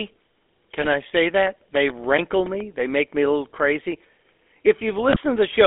Can I say that? They rankle me, they make me a little crazy. If you've listened to the show,